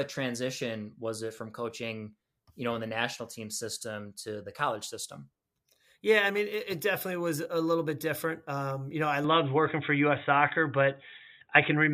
transition was it from coaching, you know, in the national team system to the college system? Yeah, I mean, it, it definitely was a little bit different. Um, you know, I loved working for U.S. Soccer, but I can